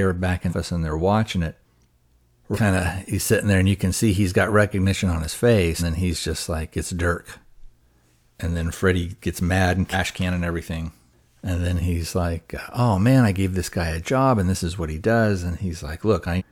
are back in office and they're watching it. kind of he's sitting there and you can see he's got recognition on his face then he's just like it's Dirk. And then Freddie gets mad and trash can and everything. And then he's like, "Oh man, I gave this guy a job and this is what he does." And he's like, "Look, I